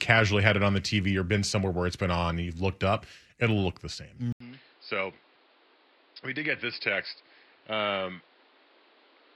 casually had it on the TV or been somewhere where it's been on and you've looked up, it'll look the same. Mm-hmm. So we did get this text. Um,